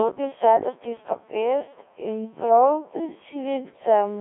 Zalotil se je, da stiska pest, in prav prisiliti se je